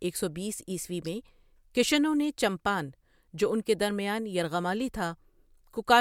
ایک سو بیس عیسوی میں کشانوں نے چنپان، جو اُن کے درمیان یرغمالی تھا، کو